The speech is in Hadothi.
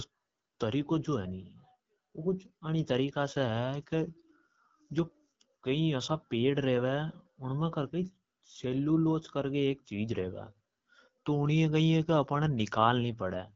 तरीको जो है नी कुछ अनि तरीका से है। कई असा पेड़ रेवे उनमे कई सेलुलोज करके एक चिज रेवे। तो उनी ये अपण है निकाल नी पड़े